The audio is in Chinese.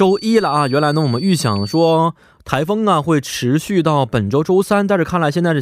周一了啊。原来呢，我们预想说台风啊会持续到本周周三，但是看来现在的